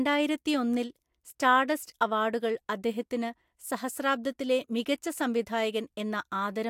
രണ്ടായിരത്തിയൊന്നില്‍ Stardust അവാർഡുകൾ അദ്ദേഹത്തിനു 'സഹസ്രാബ്ദത്തിലെ മികച്ച സംവിധായകൻ' എന്ന ആദരം